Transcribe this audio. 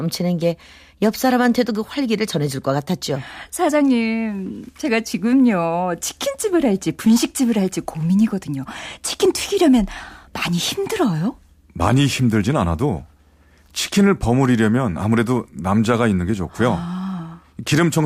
넘치는 게 옆 사람한테도 그 활기를 전해줄 것 같았죠. 사장님, 제가 지금요 치킨집을 할지 분식집을 할지 고민이거든요. 치킨 튀기려면 많이 힘들어요? 많이 힘들진 않아도 치킨을 버무리려면 아무래도 남자가 있는 게 좋고요. 아. 기름